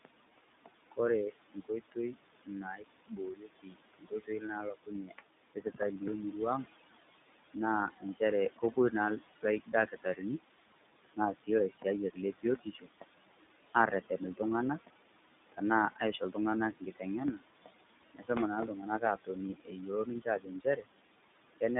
kore nkoitoi naiboorieki inkoitoi nalokunye tesipitali emurua ang naa enchere kopuo naa ildakitarini tenaa sii ilaisiayiak le biotisho arreten iltung'anak tenaa aisho iltung'anak nkiteng'ena meshomo naa iltung'anak atoni eyiolo ninche ajo nchere kenere